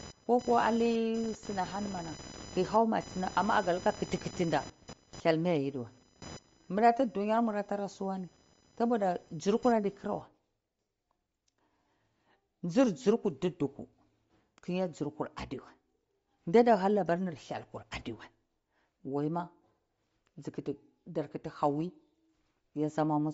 kokuwa alai suni hani mana ki hau. Amma kasa luwa kutiti da hyel ade ta yidiwa mre tu-dunyar muri data suwa nir sobota zirkurrado kura wa zurtsurkur tuntuku kur a tsurkur adowa datahalabirni hyel adiwa waima sukuti darkuti hewi yasama